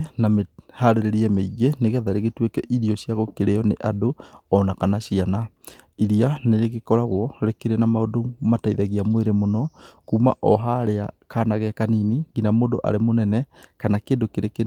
na mĩharĩrĩrie mĩingĩ nĩgetha rĩgĩtuĩke irio cia gũkĩrĩyo nĩ andũ ona kana ciana. Ĩriya nĩrĩ gĩkoragwo rĩkĩrĩ na maũndũ mateithagia mwĩrĩ mũno kuma o harĩa kana ge kanini ngina mũndũ arĩ mũnene kana kĩndũ kĩrĩ